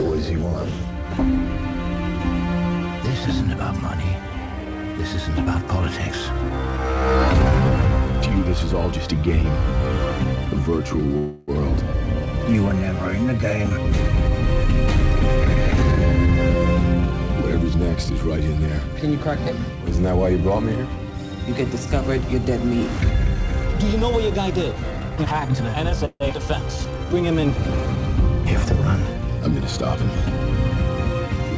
What does he want? This isn't about money. This isn't about politics. To you, this is all just a game. A virtual world. You were never in the game. Whatever's next is right in there. Can you crack it? Isn't that why you brought me here? You get discovered, you're dead meat. Do you know what your guy did? He hacked the NSA defense. Bring him in. You have to run. I'm gonna stop him.